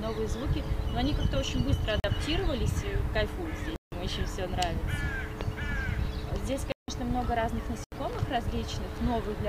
новые звуки. Но они как-то очень быстро адаптировались и кайфуют здесь, им очень все нравится. Здесь, конечно, много разных насекомых различных, новых для